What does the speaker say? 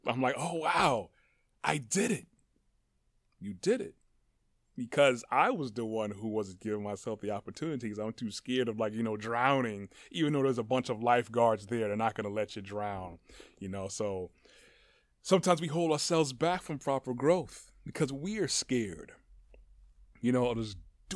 I'm like, oh, wow. I did it. You did it because I was the one who wasn't giving myself the opportunities. I'm too scared of like, you know, drowning, even though there's a bunch of lifeguards there. They're not going to let you drown, you know? So sometimes we hold ourselves back from proper growth because we are scared, you know, of just